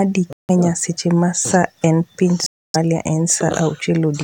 adi kenya seche ma sa ei piny somali en sa auchiel